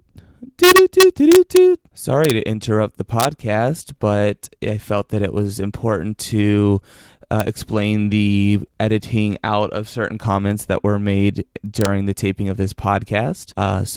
interrupt the podcast, but I felt that it was important to uh, explain the editing out of certain comments that were made during the taping of this podcast. Uh, so,